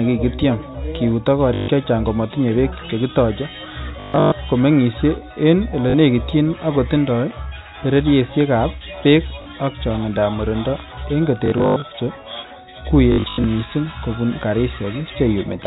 nekiketiem kiuto, gorik chechang komotinye beek chekitoche, ak ko meng'isie en ele nekityini ak kotindoi beresisiekab ab beek ak chong'indab murindo en keterwogik che kuyuchen missing kobun garisiek che iyumi